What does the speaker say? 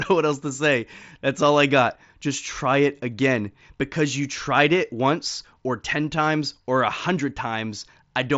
know what else to say. That's all I got just try it again. Because you tried it once or 10 times or 100 times, I don't